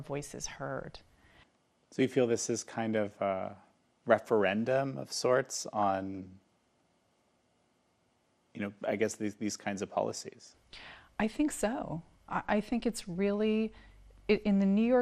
voices heard. So you feel this is kind of a referendum of sorts on, you know, I guess these, these kinds of policies? I think so. I, I think it's really in the New